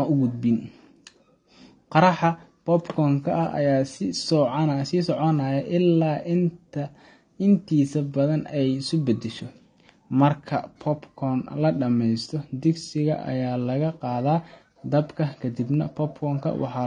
u gubin. Qaraxa popcorn-ka ayaa sii soconaya ilaa inta intiisa badan ay isu beddesho. Marka popcorn-ka la dhammeeyo, digsiga ayaa laga qaadaa dabka, kadibna popcorn-ka waxaa